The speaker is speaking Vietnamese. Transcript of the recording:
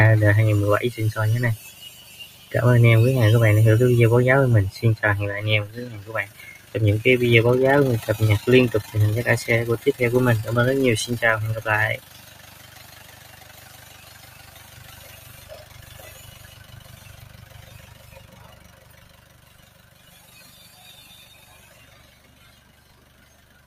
đời 2017 xin soi như thế này cảm ơn anh em quý hàng các bạn đã hiểu cái video báo giá của mình xin chào hẹn lại anh em quý hàng các bạn trong những cái video báo giá cập nhật liên tục về hình giá cả xe của tiếp theo của mình cảm ơn rất nhiều xin chào hẹn gặp lại